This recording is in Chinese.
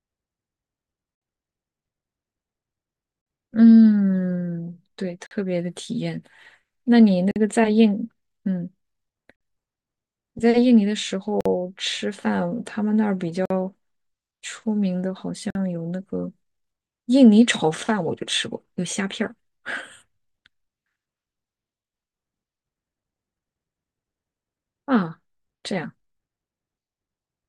嗯，对，特别的体验。那你那个在印，嗯，你在印尼的时候吃饭，他们那儿比较出名的，好像有那个印尼炒饭，我就吃过，有虾片儿啊，这样。